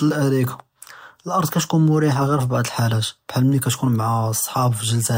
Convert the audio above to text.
אֶלְאַרִיקָה, אֶלְאַרְד כְּתְכּוּן מְרִיחָה פִּי בְּעְדֶל אֶלְחָאַלָאת בְּחַאל כִּי תְכּוּן מַעַ אֶלְסְחַאב פִּי גְלְסָה